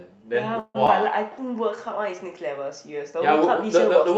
ya !wah! I like I think World Cup one is next level serious the World Cup this year was